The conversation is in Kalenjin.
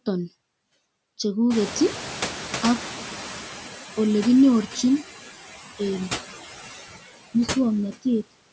chekuket ak olekinyirchon eng muswoknotet